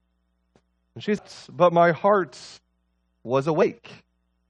And she but my heart was awake.